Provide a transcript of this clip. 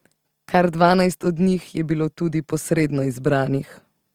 Kar dvanajst od njih je bilo tudi posredno izbranih.